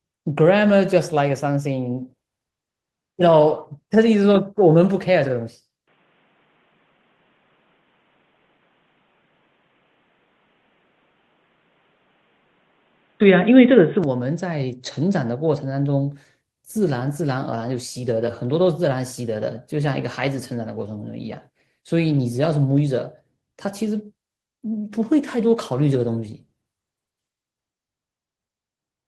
h g r a m m a r just like something，然后她的意思说我们不 care 这个东西。对呀，因为这个是我们在成长的过程当中，自然自然而然就习得的，很多都是自然习得的，就像一个孩子成长的过程中一样。所以你只要是母语者，他其实嗯不会太多考虑这个东西。